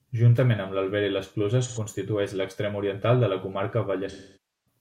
Juntament amb l'Albera i les Cluses constitueix l'extrem oriental de la comarca vallespirenca.